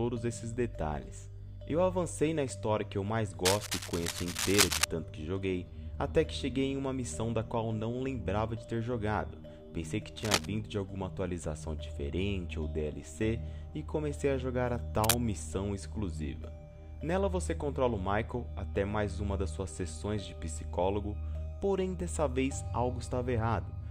esses detalhes. Eu avancei na história que eu mais gosto e conheço inteira de tanto que joguei, até que cheguei em uma missão da qual não lembrava de ter jogado. Pensei que tinha vindo de alguma atualização diferente ou DLC e comecei a jogar a tal missão exclusiva. Nela você controla o Michael até mais uma das suas sessões de psicólogo, porém dessa vez algo estava errado.